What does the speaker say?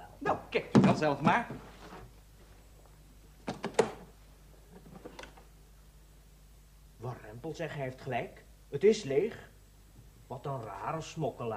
wel. Nou, kijk u dan zelf maar. Warrempel rempel hij heeft gelijk. Het is leeg. Wat een rare smokkelaars.